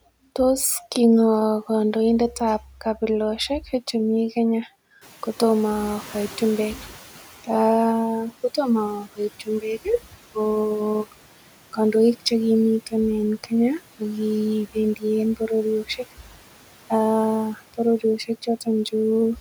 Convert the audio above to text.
Tos ki ng'o kandoik ab kabilosiek che mii Kenya kotomo koit chumbek. Kotomo koit chumbek ii, ko kandoik che kimiten en Kenya kogibendien bororiosiek. Bororiosiek choto cheu